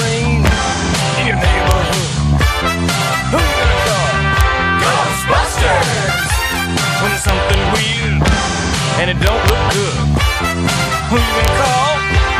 screen.